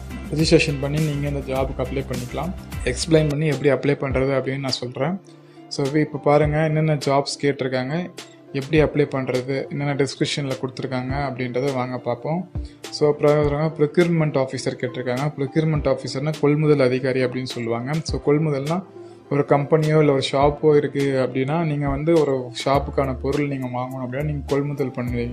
registration பண்ணி நீங்கள் இந்த ஜாபுக்கு அப்ளை பண்ணிக்கலாம் எக்ஸ்பிளைன் பண்ணி எப்படி அப்ளை பண்ணுறது அப்படின்னு நான் சொல்கிறேன் ஸோ இப்போ பாருங்கள் என்னென்ன ஜாப்ஸ் கேட்டிருக்காங்க எப்படி அப்ளை பண்ணுறது என்னென்ன டிஸ்கிரிப்ஷனில் கொடுத்துருக்காங்க அப்படின்றத வாங்க பார்ப்போம் ஸோ அப்புறம் ப்ரொக்யூர்மெண்ட் ஆஃபீஸர் கேட்டிருக்காங்க ப்ரொக்யூர்மெண்ட் ஆஃபீஸர்னால் கொள்முதல் அதிகாரி அப்படின்னு சொல்லுவாங்க ஸோ கொள்முதல்னால் ஒரு கம்பெனியோ இல்லை ஒரு ஷாப்போ இருக்குது அப்படின்னா நீங்கள் வந்து ஒரு ஷாப்புக்கான பொருள் நீங்கள் வாங்கணும் அப்படின்னா நீங்கள் கொள்முதல் பண்ணுவீங்க